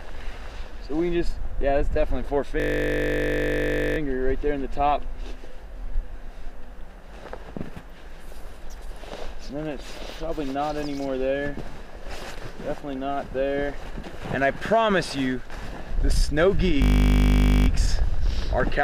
So we can just, yeah, that's definitely four finger right there in the top. And then it's probably not anymore there. Definitely not there. And I promise you, the snow geeks are